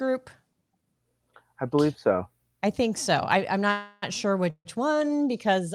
group? I believe so. I think so. I, am not sure which one because